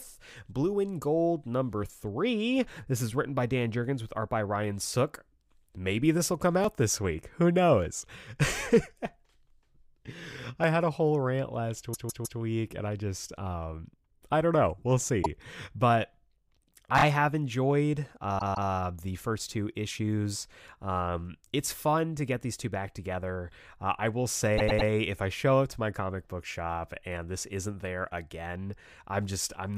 Blue and Gold number three. This is written by Dan Jurgens with art by Ryan Sook. Maybe this will come out this week. Who knows? I had a whole rant last week and I just, um, I don't know. We'll see. But I have enjoyed uh, the first two issues. Um, it's fun to get these two back together. Uh, I will say, if I show up to my comic book shop and this isn't there again, I'm just I'm